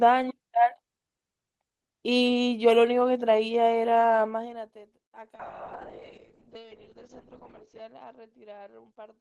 daño. Y yo lo único que traía era, imagínate, t- acababa de, de venir del centro comercial a retirar un parte